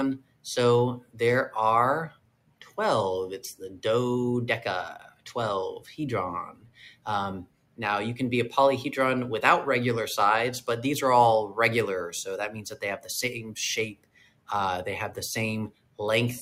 so there are 12. It's the dodeca 12 hedron. Um, now, you can be a polyhedron without regular sides, but these are all regular, so that means that they have the same shape, uh, they have the same length